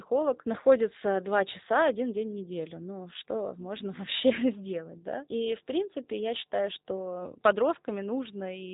психолог находится два часа один день в неделю. Ну, что можно вообще сделать, да? И, в принципе, я считаю, что подростками нужно и